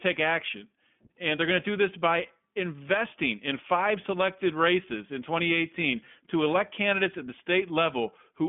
take action, and they're going to do this by investing in five selected races in 2018 to elect candidates at the state level who